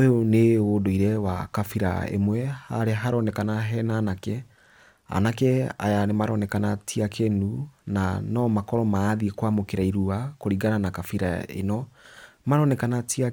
Ũyũ nĩ ũndũire wa kabira ĩmwe, harĩa haronekana hena anake, anake aya nĩ maronekana ti akenu na no makorwo marathiĩ kwamũkĩra irua kũringana na kabira ĩno, maronekana ti